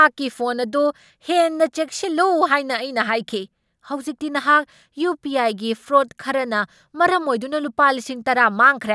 ꯅꯍꯥꯛꯀꯤ ꯐꯣꯟ ꯑꯗꯨ ꯍꯦꯟꯅ ꯆꯦꯛꯁꯤꯜꯂꯨ ꯍꯥꯏꯅ ꯑꯩꯅ ꯍꯥꯏꯈꯤ꯫ ꯍꯧꯖꯤꯛꯇꯤ ꯅꯍꯥꯛ ꯌꯨ. ꯄꯤ. ꯑꯥꯏ.ꯒꯤ ꯐ꯭ꯔꯣꯗ ꯈꯔꯅ ꯃꯔꯝ ꯑꯣꯏꯗꯨꯅ ꯂꯨꯄꯥ ꯂꯤꯁꯤꯡ ꯇꯔꯥ ꯃꯥꯡꯈ꯭ꯔꯦ꯫